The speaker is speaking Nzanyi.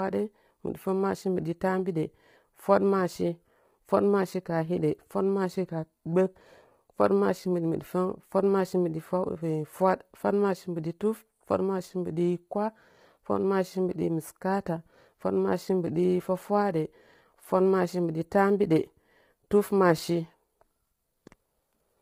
mɨɗfəngmaashin mbɨdi taambiɗə, fwaɗmaashi fwaɗmaashi kaha hiɗə, fwadlmaashi kaha gbəka, fwadmaashi, mbɨɗi miɗfəng, fwadmaashi, mbɨdi fwaɗ fwaɗmaashi mbɨɗi tuf, fwadmaashi mbɨɗi kwah, fwadmaashi mbɨɗi mɨskaatai fwaɗmaashi mbɨɗi taambiɗə, tufmaashi.